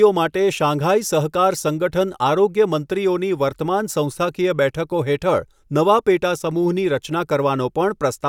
માટે શાંઘાઇ સહકાર સંગઠન આરોગ્ય મંત્રીઓની વર્તમાન સંસ્થાકીય બેઠકો હેઠળ નવા પેટા સમૂહની રચના કરવાનો પણ પ્રસ્તાવ